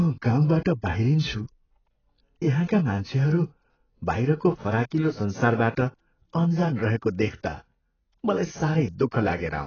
गाउँबाट बाहिरिन्छु, यहाँका मान्छेहरू बाहिरको फराकिलो संसारबाट अनजान रहेको देख्ता मलाई सारै दुख लागेर